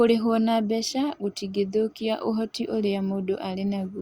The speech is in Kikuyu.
Kũrĩhwo na mbeca kũtingĩthũkia ũhoti ũrĩa mũndũ arĩ naguo.